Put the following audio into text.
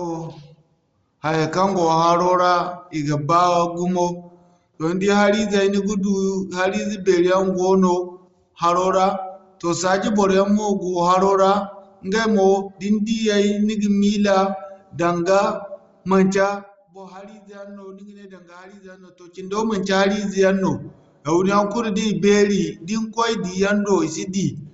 Sohõ hayay kaŋ go haro ra i ga baa gumo toh ni di harizey ni ga du harize beeri yaŋ goono haro ra. Toh saaji boroyaŋ mo go haro ra, ɲgay mo da ni diyay ni ga miila danga manci harize yaŋ no ni ga ne daŋga harize yaŋ no toh cindo manci harize yaŋ no. Mauli yaŋ kulu da i beeri din koy i di yaŋ do i si di